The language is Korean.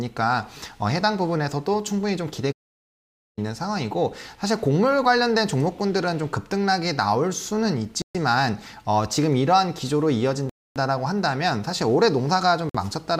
보니까 어, 해당 부분에서도 충분히 좀 기대감이 있는 상황이고 사실 곡물 관련된 종목군들은 좀 급등락이 나올 수는 있지만 어, 지금 이러한 기조로 이어진다라고 한다면 사실 올해 농사가 좀 망쳤다라고